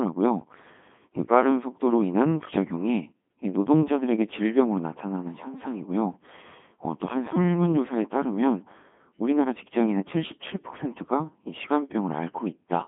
하더라고요. 빠른 속도로 인한 부작용이 노동자들에게 질병으로 나타나는 현상이고요. 어, 또 한 설문조사에 따르면 우리나라 직장인의 77%가 이 시간병을 앓고